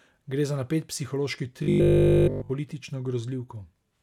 Gre za napet psihološki triler oziroma politično grozljivko.